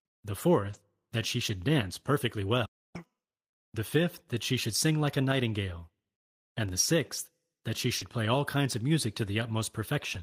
The fourth, that she should dance perfectly well. The fifth, that she should sing like a nightingale. And the sixth, that she should play all kinds of music to the utmost perfection.